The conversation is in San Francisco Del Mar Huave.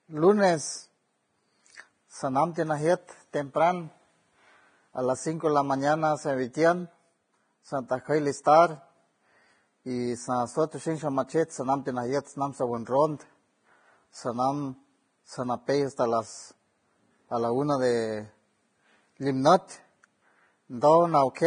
Lunes sanam tienajiet tempran a las cinco la mañana seritiem satajkuy listar y sa nasuet isuej machiet sanam tinajiet nam show unrron sanam sanapey esta las a la una de limnut doj naw